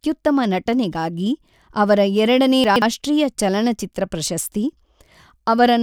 ಅತ್ಯುತ್ತಮ ನಟನೆಗಾಗಿ ಅವರ ಎರಡನೇ ರಾಷ್ಟ್ರೀಯ ಚಲನಚಿತ್ರ ಪ್ರಶಸ್ತಿ, ಅವರ